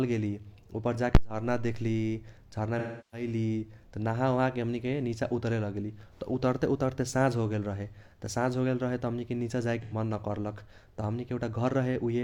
चलगेली उपर जाके झर्ना देख्ली, झर्नामे नहैली त नाहा वोहाके हमनीके नीचा उट्रेलग्ली । त उतर्ते उतर्ते साझ होगेल रहे । त साझ होगेल रहे त हमनीके नीचा जाएके मन न कर्लक। त हमनीके एउटा घर रहे उइहे